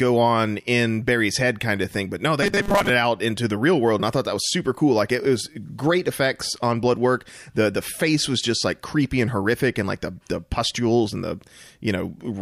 go on in Barry's head kind of thing. But no, they, they brought it out into the real world, and I thought that was super cool. Like it, was great effects on blood work. The the face was just like creepy and horrific, and like the the pustules and the you know